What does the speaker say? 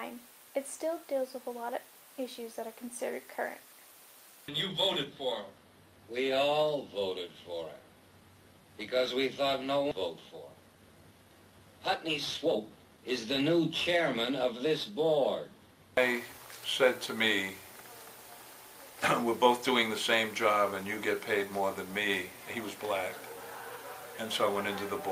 it still deals with a lot of issues that are considered current. And you voted for him. We all voted for him because we thought no one vote for him. Putney Swope is the new chairman of this board. They said to me, we're both doing the same job and you get paid more than me. He was black. And so I went into the